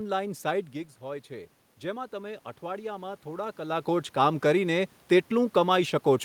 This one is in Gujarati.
ઓનલાઈન સાઇડ ગીગ્સ હોય છે જેમાં તમે અઠવાડિયામાં થોડા કલાકો જ કામ કરીને તેટલું કમાઈ શકો